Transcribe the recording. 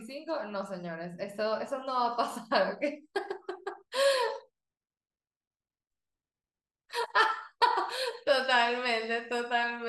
no señores, eso, eso no va a pasar, ¿ok? Totalmente, totalmente